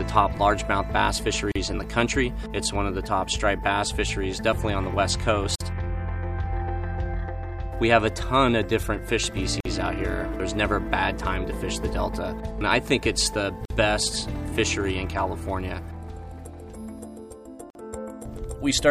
the top largemouth bass fisheries in the country. It's one of the top striped bass fisheries, definitely on the West Coast. We have a ton of different fish species out here. There's never a bad time to fish the Delta. And I think it's the best fishery in California. We started